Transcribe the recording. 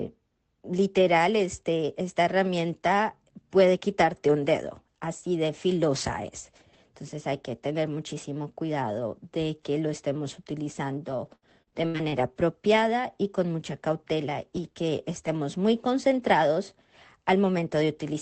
literal, este, esta herramienta puede quitarte un dedo, así de filosa es. Entonces hay que tener muchísimo cuidado de que lo estemos utilizando de manera apropiada y con mucha cautela y que estemos muy concentrados al momento de